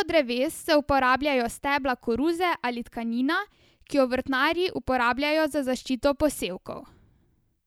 dreves se uporabljajo stebla koruze ali tkanina, ki jo vrtnarji uporabljajo za zaščito posevkov.